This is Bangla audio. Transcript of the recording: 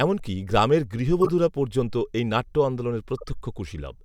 এমনকী গ্রামের গৃহবধূরা পর্যন্ত এই নাট্য আন্দোলনের প্রত্যক্ষ কুশীলব